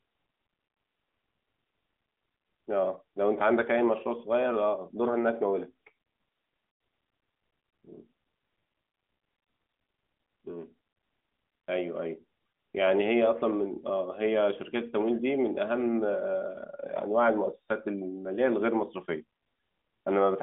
اه لو أنت عندك أي مشروع صغير اه دورها إنها تمولك مم. مم. أيوه أيوه يعني هي أصلا من اه هي شركات التمويل دي من أهم آه، أنواع المؤسسات المالية الغير مصرفية انا ما